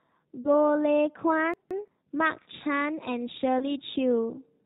Goh Lay Kuan Mark Chan and Shirley Chew